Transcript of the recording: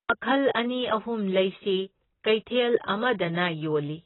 ꯃꯈꯜ ꯑꯅꯤ ꯑꯍꯨꯝ ꯂꯩꯁꯤ, ꯀꯩꯊꯦꯜ ꯑꯃꯗꯅ ꯌꯣꯜꯂꯤ꯫